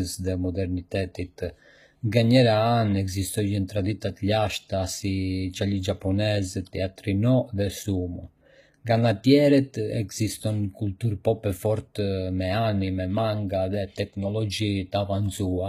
dhe modernitetit. Nga njëra anë, ekzistojnë tradita të lashta si çaji japonez, teatri Nō dhe sumo. Nga ana tjetër, ekziston një kulturë pop e fortë me anime, manga dhe teknologji të avancuar.